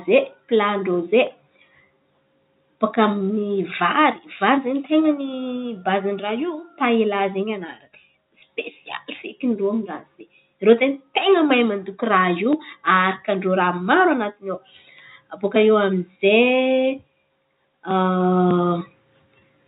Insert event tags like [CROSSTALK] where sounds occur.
ze plan-drô ze boaka amin’ny vary. Vary zen̈y ten̈a bazin’ny raha io. Paela zen̈y anarany. Spesialy fekiny raha ze. Irô zen̈y ten̈a mahay mandoky raha io. Aharakan-drô raha maro anatin̈y ao. Abaka iô amy zay [HESITATION]